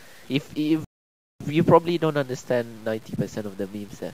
if if you probably don't understand ninety percent of the memes there